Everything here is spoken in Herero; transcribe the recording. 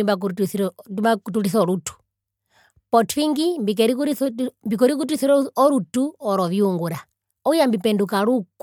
ndimbakuturisa orutu potwingi mbikerikuturisa orutu oroviungura okutja mbipenduka rukuru